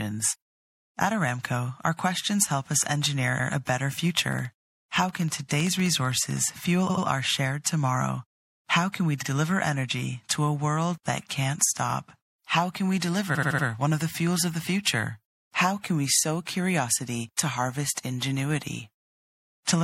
At Aramco, our questions help us engineer a better future. How can today's resources fuel our shared tomorrow? How can we deliver energy to a world that can't stop? How can we deliver one of the fuels of the future? How can we sow curiosity to harvest ingenuity? To